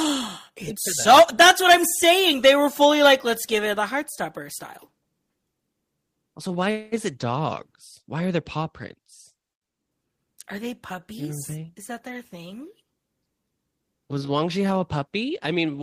it's so that's what I'm saying. They were fully like, let's give it the Heartstopper style. So why is it dogs? Why are there paw prints? Are they puppies? You know is that their thing? Was Wang a puppy? I mean,